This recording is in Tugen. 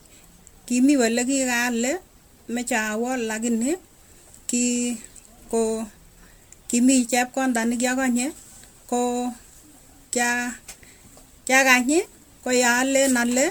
kimiiolekikale mechawa lakini kiiiko, kimii chepkonda nekiakanye ko kii kaiageny ko yaalen, ale